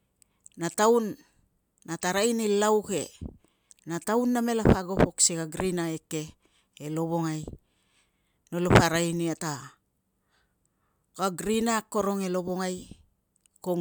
na taun nata arai ani lau ke, na taun namela ago pok si kag rina eke e lovongai nalapo arai nia ta kag rina akorong e lovongai ko